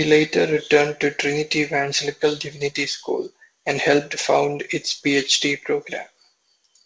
later returned to Trinity Evangelical Divinity School, and helped found its Ph.D. program.